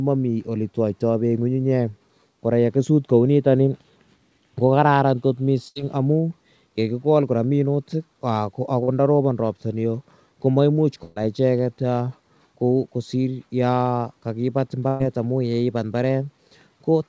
mami ole twaitai peek ng'ung'unyek. Kora ye kisut kou nitani ko kararan kot missing' amu ye kikol kora minutik akot ndaropon ropta ne oo ko ma imuch kola icheget kosir ya ka kipat mbaret amu ye ipat mbaret ko